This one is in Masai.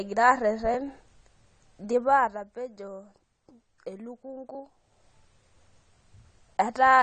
egira erern idipa atapejo elukungu ataa